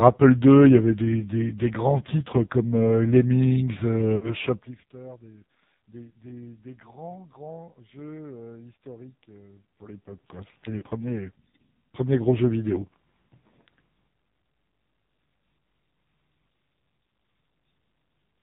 Apple II, il y avait des, des, des grands titres comme euh, Lemmings, euh, Shoplifter, des, des, des, des grands, grands jeux euh, historiques euh, pour l'époque. quoi. C'était les premiers, premiers gros jeux vidéo.